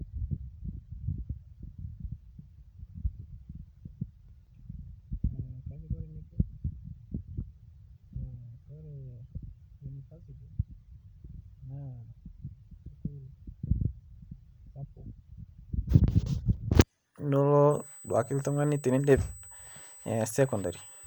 univasiti naa ewoji sapuk nilo oltungani teniindip sekondari